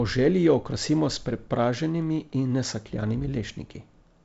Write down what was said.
želji jo okrasimo s prepraženimi in nasekljanimi lešniki.